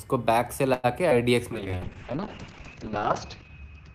उसको बैक से ला के आई में ले आए है ना लास्ट